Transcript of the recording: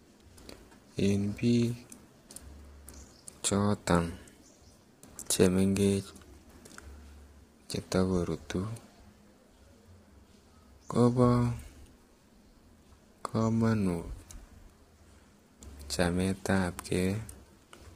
eng' piik choton chemengech chetigorutu kopa komanut chamet ab kei